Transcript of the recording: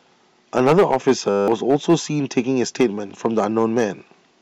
another officer was also seen taking A statement from the unknown man